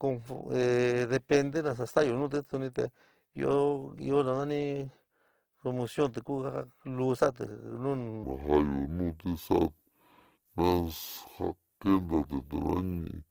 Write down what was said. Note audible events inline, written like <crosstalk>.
cof <hesitation> depende nasa sta´ayo notí suni te io, io na nani emocionante luu sa´ati ño ñasa yo noti sat ñasa, kasoti te ñimi